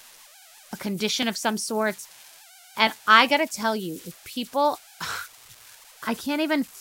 a condition of some sorts. And I got to tell you, if people, I can't even